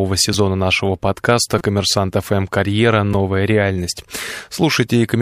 сезона нашего подкаста «Коммерсант ФМ Карьера. Новая реальность». Слушайте и